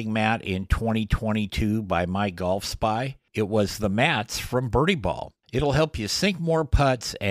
mat in 2022 by My Golf Spy? It was the mats from Birdie Ball. It'll help you sink more putts